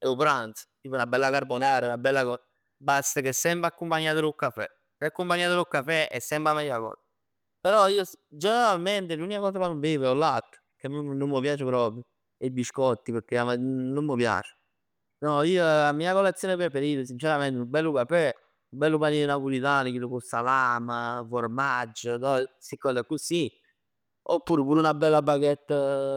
è 'o pranzo. Tipo 'na bella carbonara, 'na bella cos. Basta ch' è semp accumpagnat dò cafè. Se è accompagnat dò cafè è semp 'a meglio cos. Però io generalmente l'unica cosa ca nun bev è 'o latte. Ca nun nun m' piacc proprj e i biscotti pecchè 'a matin nun m' piac. No ij, la mia colazione preferita sincerament nu bellu cafè, nu bellu panin napulitan, chill ch' 'o salame, formagg, cos. Sti cos accussì, oppure pur 'na bella baguette